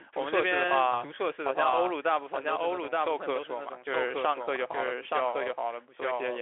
我们这边读硕士的话，好像欧陆大部分都是那种授课硕嘛，就是上课就好了，不需要做一些